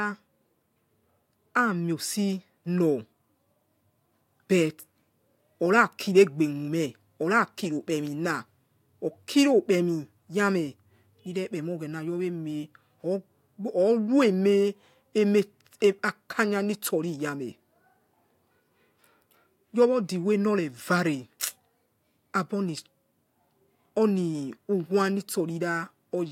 amosinor bet oraki regbemumeh orakirokpemina okirokpemi yameh nirekpemo oghena yorwe meh or oruemeh et akanyanitsori yameh your wor the way nor revare aboni st oni uwanitori rah